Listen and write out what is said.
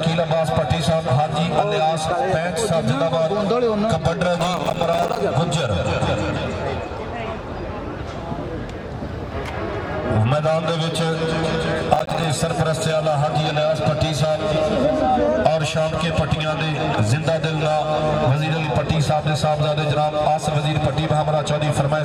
رائکیل عباس پٹی صاحب حاجی ہاں علیہ پینٹ صاحب زندہ با کپٹر جی امران گجر میدان دے دے دے دے وچ اج سرپرست اعلی حاجی الیاس پٹی پٹی پٹی صاحب صاحب صاحب اور شام کے پٹیاں زندہ دل نا وزیر وزیر علی صاحبزادے جناب بہمرا فرمائے